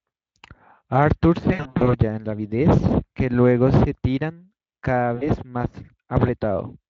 Arthur se enrolla en las vides que luego se tiran cada vez más apretado.